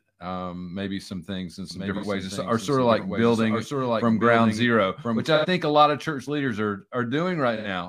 um, maybe some things in some different ways are sort of like building from ground zero which i think a lot of church leaders are are doing right now